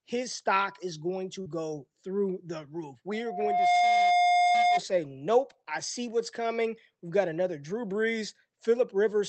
his stock is going to go through the roof. We are going to see people say, Nope, I see what's coming. We've got another Drew Brees, Philip Rivers